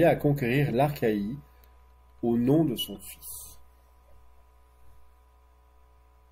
à conquérir l'Achaïe au nom de son fils.